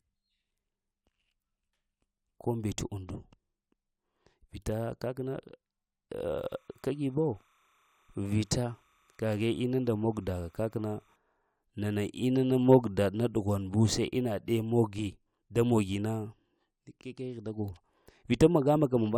Ko mbete undu vita kakna kagiboa, vita kaghe inu nda mogo daha kakna, nana ina na mon daɗe na a dʊhwan bo se ina ɗe mogi da mogi na kakehe da mog. Vita mamaga movana